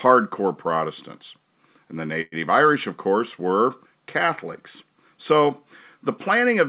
hardcore Protestants. And the native Irish, of course, were Catholics. So, the planning of